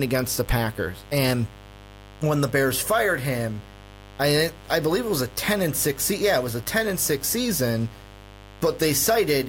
against the Packers. And when the Bears fired him, I I believe it was a 10 and 6 se- yeah, it was a 10 and 6 season, but they cited